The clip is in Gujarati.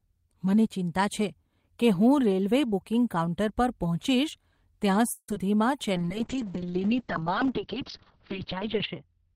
મને ચિંતા છે કે હું રેલવે બુકિંગ કાઉન્ટર પર પહોંચીશ ત્યાં સુધીમાં ચેન્નાઈથી દિલ્હીની તમામ ટિકિટ્સ વેચાઈ જશે.